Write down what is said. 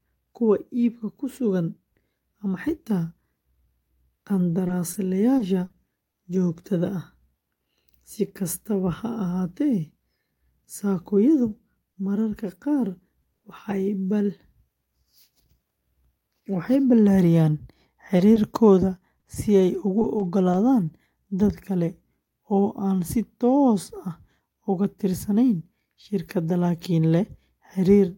kuwa iibka ku sugan, ama xitaa qandaraaslayaasha joogtada ah. Si kastaba ha ahaatee, Sacco-yadu mararka qaar waxay balaadhiyaan xeerarkooda si ay ugu oggolaadaan dad kale oo aan si toos ah uga tirsanayn shirkadda laakiin leh xiriir